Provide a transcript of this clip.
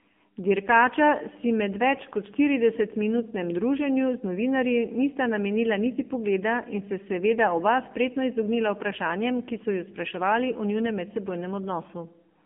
Dirkača si med več kot štirideset minutnem druženju z novinarji nista namenila niti pogleda in se seveda oba spretno izognila vprašanjem, ki so spraševali o njunem medsebojnem odnosu.